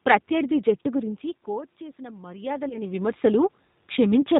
ప్రత్యర్థి జట్టు గురించి కోచ్ చేసిన మర్యాదలేని విమర్శలు క్షమించరానివి.